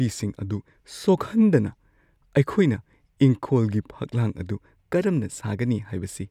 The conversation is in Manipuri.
ꯑꯗꯨ ꯁꯣꯛꯍꯟꯗꯅ ꯑꯩꯈꯣꯏꯅ ꯏꯪꯈꯣꯜꯒꯤ ꯐꯛꯂꯥꯡ ꯑꯗꯨ ꯀꯔꯝꯅ ꯁꯥꯒꯅꯤ ꯍꯥꯏꯕꯁꯤ